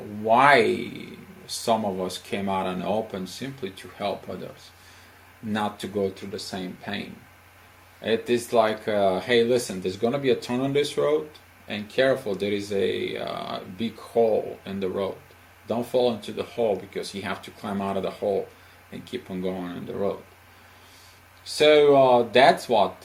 why some of us came out and open simply to help others, not to go through the same pain. It is like, uh, hey, listen, there's going to be a turn on this road and careful there is a uh, big hole in the road don't fall into the hole because you have to climb out of the hole and keep on going on the road so uh, that's what